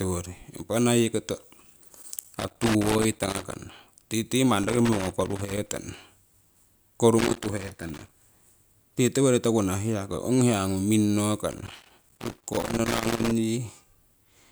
tiworii, impa ana yii koto tuuwoii tangakana titi manni roki mungo koruhetana korumotuhetana tii tiwori toku nah hiyako ong hiya ngung minnokana ong ko'nona gnung yii